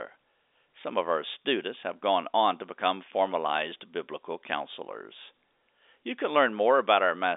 Some of our students have gone on to become formalized biblical counselors. You can learn more about our